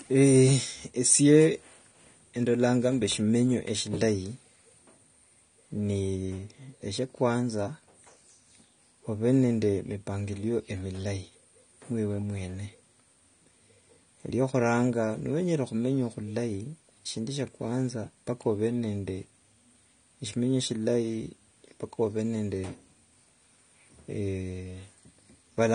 esye endolanga mbu esimenyo eshilayi ni esha- kwanza obe nende mipangilio emilayi. Rhiokhuranga niwenyere khumenyi khulayi, shindu shya kwanza mpaka obe nende shimenyi shilayi mpaka obe nende